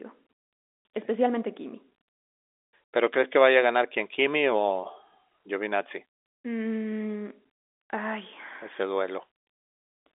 Especialmente Kimi. ¿Pero crees que vaya a ganar quién? Kimi o Giovinazzi? Mm, ay. Ese duelo.